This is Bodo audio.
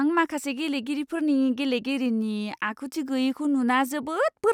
माखासे गेलेगिरिफोरनि गेलेगिरिनि आखुथि गैयैखौ नुना जोबोद